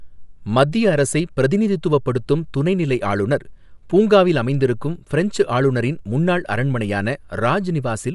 மத்திய அரசைப் பிரதிநித்துவப்படுத்தும் துணை நிலை ஆளுநர், பூங்காவில் அமைந்திருக்கும் பிரெஞ்சு ஆளுநரின் முன்னாள் அரண்மனையான ராஜ் நிவாசில்